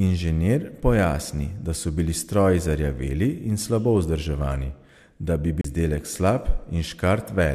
Inženir pojasni, da so bili stroji zarjaveli in slabo vzdrževani, da bi izdelek slab in škart